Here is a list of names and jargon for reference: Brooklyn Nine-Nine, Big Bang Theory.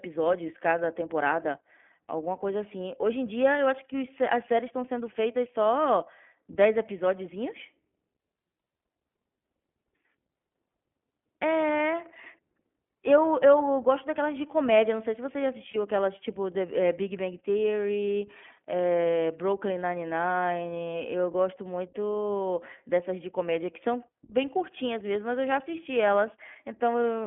episódios cada temporada, alguma coisa assim. Hoje em dia eu acho que os se- as séries estão sendo feitas só 10 episódiozinhos. É. Eu, eu gosto daquelas de comédia. Não sei se você já assistiu aquelas tipo The, eh, Big Bang Theory, eh, Brooklyn Nine-Nine. Eu gosto muito dessas de comédia que são bem curtinhas mesmo, mas eu já assisti elas. Então eu,